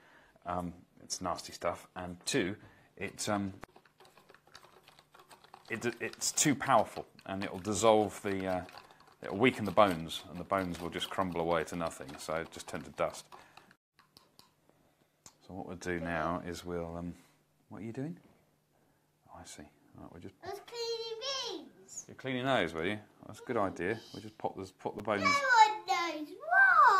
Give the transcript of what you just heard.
um, it's nasty stuff, and two, it, um, it, it's too powerful and it'll dissolve the, uh, it'll weaken the bones and the bones will just crumble away to nothing, so just turn to dust. So what we'll do now is we'll, um, what are you doing? Oh, I see. All right, just you're cleaning your nose, were you? That's a good idea. We just pop the, pop the bones. No one knows why.